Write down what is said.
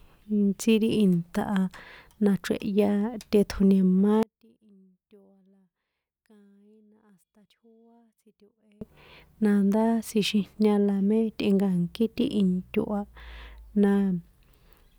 intsí ri ìnṭa̱ a nchrehya teṭjo̱ni̱má ti into a la kaín na hasta tjóá tsito̱he, nandá tsjixijña na metꞌe̱nkankí ti into a na,